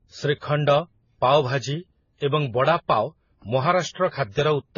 ଶ୍ରୀଖଣ୍ଡ, ପାୱ ଭାଜି, ଏବଂ ବଡ଼ା ପାୱ ମହାରାଷ୍ଟ୍ର ଖାଦ୍ୟର